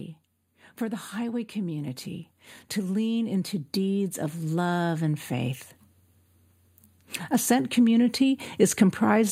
for the highway community to lean into deeds of love and faith. A sent community is comprised